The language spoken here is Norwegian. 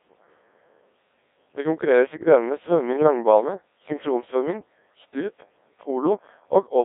Det konkurreres i grenene svømming langbane, synkronsvømming, stup, polo og